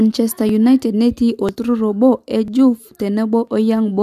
Manchesterunited netii olturur obo e Juve tenebo o Young